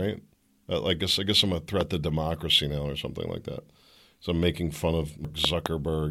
right? Uh, I guess I guess I'm a threat to democracy now, or something like that. So I'm making fun of Mark Zuckerberg